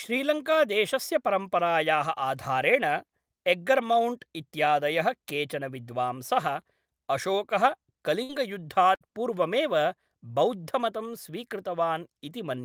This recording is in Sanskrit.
श्रीलङ्कादेशस्य परम्परायाः आधारेण, एग्गर्मोण्ट् इत्यादयः केचन विद्वांसः, अशोकः कलिङ्गयुद्धात् पूर्वमेव बौद्धमतं स्वीकृतवान् इति